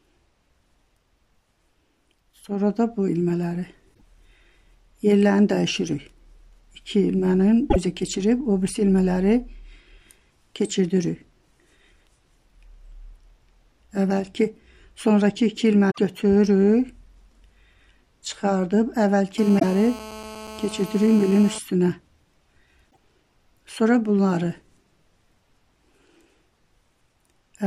Sonra da bu ilmələri yerlərini dəyişirik. 2 ilmənin üzə keçirib o birisi ilmələri keçirdirik. Əvvəlki sonrakı 2 ilməni götürürük, çıxardıb əvvəlki ilmələri keçirdirik milin üstünə. Sonra bunları